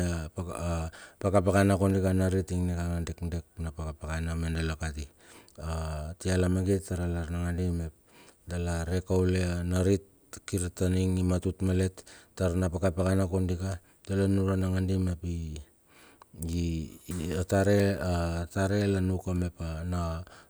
pakapakana kondika narit ing manga dekdek na pakapakana me dala kati. Atia lamangit tar alar nangandi mep, dala re kaule narit kir ta ning imatut malet tar na pakapakana kondika, dala nunuran nangandi mep. A tare a tare la nuk ka mep a na